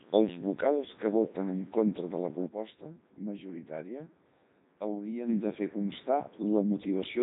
Els vocals que voten en contra de la proposta majoritària haurien de fer constar la motivació